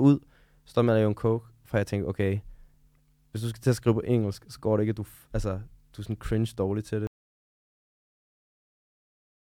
ud, så med jo en coke, for jeg tænkte, okay, hvis du skal til at skrive på engelsk, så går det ikke, at du, altså, du er sådan cringe dårlig til det,